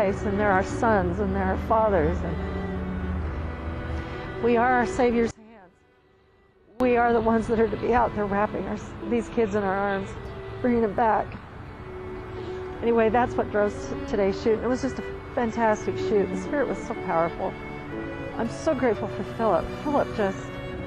and they're our sons, and they're our fathers. And we are our Savior's hands. We are the ones that are to be out there wrapping our, these kids in our arms, bringing them back. Anyway, that's what drove today's shoot. It was just a fantastic shoot. The spirit was so powerful. I'm so grateful for Philip. Philip just,